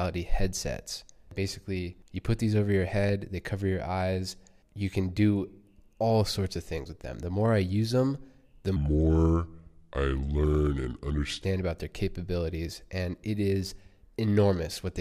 reality headsets. Basically, you put these over your head, they cover your eyes. You can do all sorts of things with them. The more I use them, the more I learn and understand about their capabilities, and it is enormous what they